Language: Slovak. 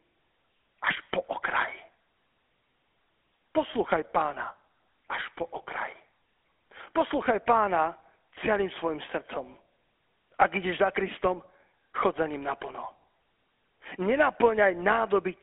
až po okraj. Poslúchaj pána až po okraj. Poslúchaj pána celým svojim srdcom. Ak ideš za Kristom, chod za ním naplno. Nenaplňaj nádoby